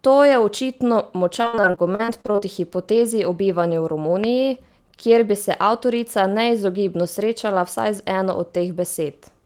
To je očitno močan argument proti hipotezi o bivanju v Romuniji, kjer bi se avtorica neizogibno srečala vsaj z eno od teh besed.